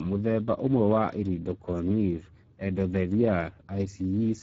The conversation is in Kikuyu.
mũthemba ũmwe wa Iridocorneal Endothelial (ICE)